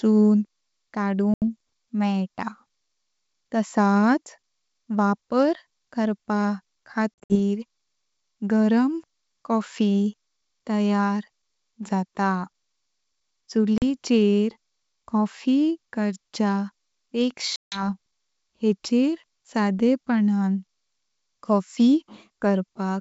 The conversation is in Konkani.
सून काढूनक मेळता। तसच वापार करपा खातीर गरम कॉफी तयार जातां। चुलीचेर कॉफी खर्चा पेकशा हेचेर सादेपनान कॉफी करपाक